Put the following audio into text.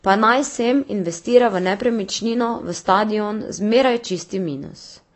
Pa naj sem investiral v nepremičnino, v stadion, zmeraj čisti minus.